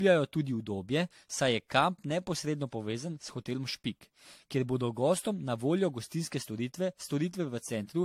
tudi udobje, saj je kamp neposredno povezan s hotelom Špik, kjer bodo gostom na voljo gostinske storitve, storitve v centru